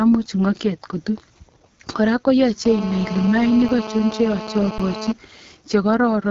ngokiet kotuch. Kora koyache inai ile maainik aichon che makat akachi, che kararan